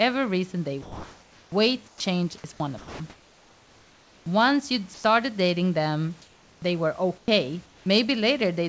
whatever reason they want. Weight change is one of them. Once you started dating them, they were okay. Maybe later they